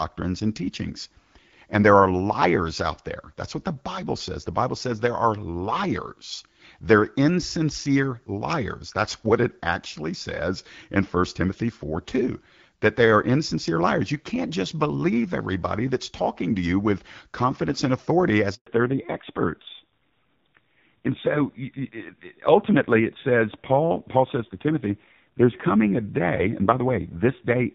doctrines and teachings. And there are liars out there. That's what the Bible says. The Bible says there are liars. They're insincere liars. That's what it actually says in 1 Timothy 4 2 that they are insincere liars. You can't just believe everybody that's talking to you with confidence and authority as they're the experts. And so ultimately it says Paul Paul says to Timothy, there's coming a day, and by the way, this day